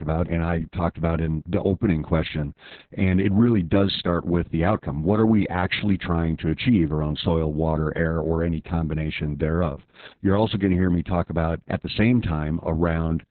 about, and I talked about in the opening question. And it really does start with the outcome. What are we actually trying to achieve around soil, water, air, or any combination thereof? You're also going to hear me talk about at the same time around